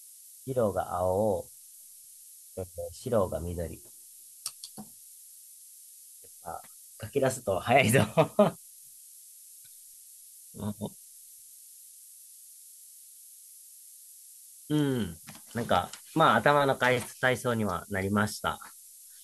二郎が青、えっと、白が緑。まあ、書き出すと早いぞ。うん。なんか、まあ、頭の体体操にはなりました。